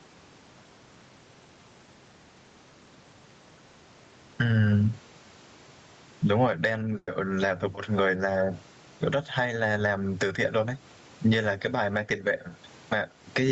ừ, đúng rồi đen kiểu làm thuộc một người là kiểu rất hay là làm từ thiện luôn đấy như là cái bài mang tiền vệ mà cái gì bài